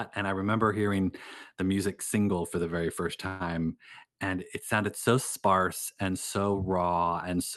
And I remember hearing the music single for the very first time, and it sounded so sparse and so raw and